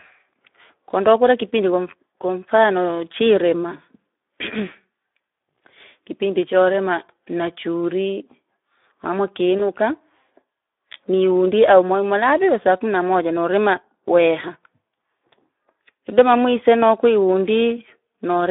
kondoa kura kipindi ku- kwamfano chirima, kipindi chorema, nachuri? Mamwakinuka? Niwundi au mwalaviwe saa kumi na moja norina weha. Nidonamwise nooku wundi, norima,